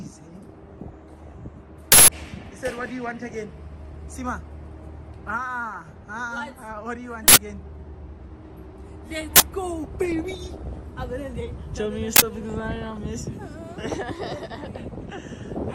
eh? He said, what do you want again? Seemah. Ah, ah, ah, what, ah, what do you want again? Let's go, baby. I'm gonna Tell me yourself because I don't miss you.